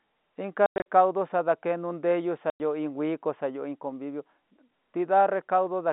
nrekaudo xadakeno nreyo ayo iin nguiko xadió iin convivió nrida recaudo